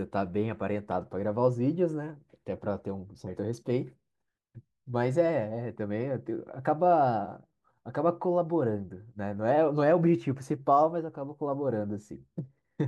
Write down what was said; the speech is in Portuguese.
estar bem aparentado para gravar os vídeos, né? Até para ter um certo respeito. Mas é, é, também eu tenho- acaba, acaba colaborando, né? Não é, não é o objetivo principal, mas acaba colaborando, assim.